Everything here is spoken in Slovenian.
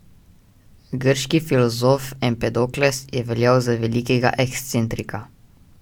Grški filozof Empedokles je veljal za velikega ekscentrika.